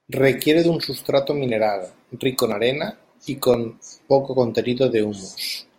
Requiere de un sustrato mineral, rico en arena y con poco contenido de humus.